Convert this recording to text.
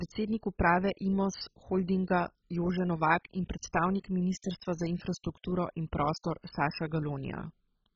predsednik uprave Imos Holdinga Jože Novak in predstavnik ministrstva za infrastrukturo in prostor Saša Galonja.